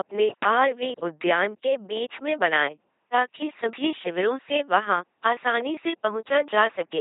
अपने R V उद्यान के बीच में बनाएं ताकि सभी शिविरों से वहाँ आसानी से पहुँचा जा सके।